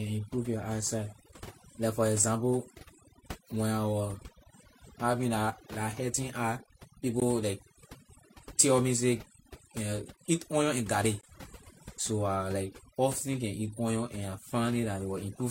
can improve your eye sight like for example when I was having la la hurting eye people will tell like me say eat onion and garlic so I like often can eat onion and I find it la a was improving